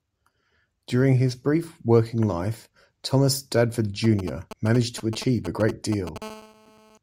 During his brief working life Thomas Dadford Junior managed to achieve a great deal.